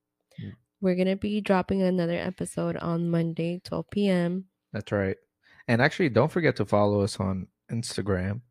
Yeah. Mm. We're gonna be dropping another episode on Monday, 12 p.m. That's right. And actually, don't forget to follow us on Instagram.